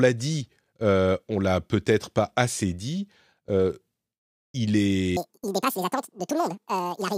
l'a dit, euh, on l'a peut-être pas assez dit, euh, il, est, il dépasse les attentes de tout le monde. Euh, il a